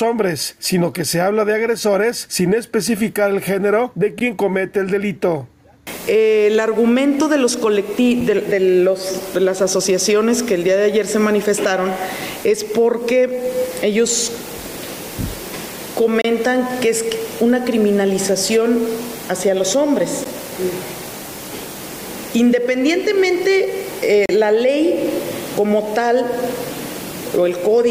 hombres, sino que se habla de agresores sin especificar el género de quien comete el delito. Eh, el argumento de, los, los de las asociaciones que el día de ayer se manifestaron es porque ellos comentan que es una criminalización hacia los hombres. Independientemente, eh, la ley como tal o el código